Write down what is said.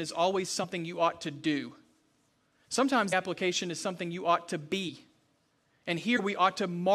is always something you ought to do. Sometimes application is something you ought to be. And here we ought to